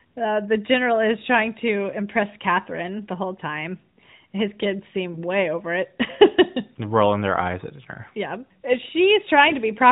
Uh, the general is trying to impress Catherine the whole time. His kids seem way over it. Rolling their eyes at her. Yeah. Uh, she's trying to be